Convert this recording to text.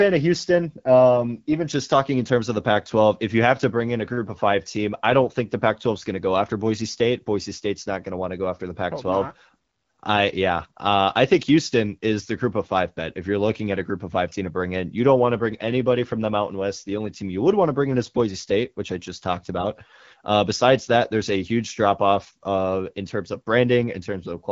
fan of Houston. Um, even just talking in terms of the Pac 12, if you have to bring in a group of five team, I don't think the Pac 12 is going to go after Boise State. Boise State's not going to want to go after the Pac 12. I, yeah, uh, I think Houston is the group of five bet. If you're looking at a group of five team to bring in, you don't want to bring anybody from the Mountain West. The only team you would want to bring in is Boise State, which I just talked about. Uh, besides that, there's a huge drop off uh, in terms of branding, in terms of